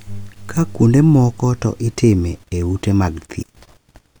Ka kuonde moko to itime e ute mag thieth.